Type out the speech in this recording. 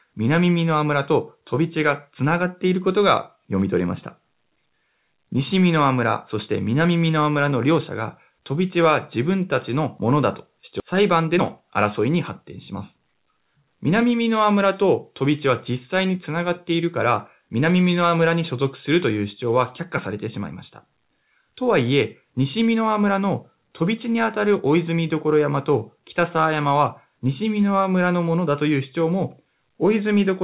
南美濃村と飛び地が繋がっていることが読み取れました。西美濃村、そして南美濃村の両者が飛び地は自分たちのものだと主張裁判での争いに発展します。南美濃村と飛び地は実際に繋がっているから、南美濃村に所属するという主張は却下されてしまいました。とはいえ、西美濃村の飛び地にあたる大泉所山と北沢山は西美輪村のものだという主張も、大泉所